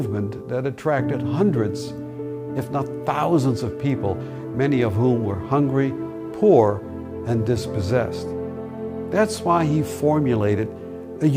movement that attracted hundreds, if not thousands of people, many of whom were hungry, poor, and dispossessed. That's why he formulated a